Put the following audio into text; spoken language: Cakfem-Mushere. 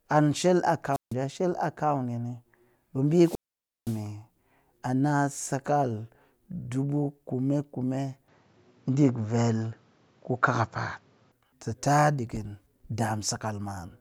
an shel account nji a shel account ni ɓe ɓe ɓi kwan na a sakal dubu kume kume ɗik vel ku kakapa'at sa taa ɗikɨn dam sakal maan,